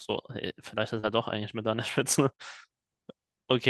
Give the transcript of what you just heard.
So, ey, vielleicht ist er doch eigentlich mit an der Spitze. Okay,